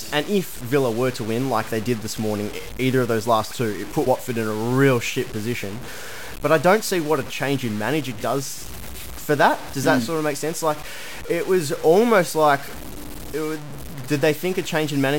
and if Villa were to win, like they did this morning, either of those last two, it put Watford in a real shit position. But I don't see what a change in manager does for that. Does that mm. sort of make sense? Like it was almost like, did they think a change in manager